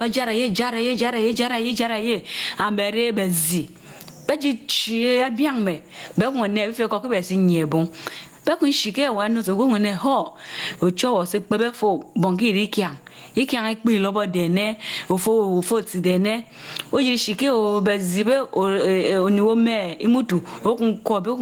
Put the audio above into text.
beh jarayie, jarayie, jaratie, jarayie jarayie and beh reh beh zii. Beh jii chi eeh abian meh beh nun nun eneh ebifeh kor keh beh ziye abun beh kun chii keh weh aneutu ogwi okun ruun neh anor huh! ochowor osii kpeb afeh o, bonkeh keh ikien ikien ikpiri lorbor deneh ofeh ofeh otsi deneh, oyii chi keh oo behzii beh o eeh. oni weh omeh imutu, okun kor obeh okun